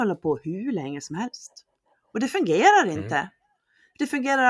hålla på hur länge som helst. Och det fungerar mm. inte. Mm. Det fungerar i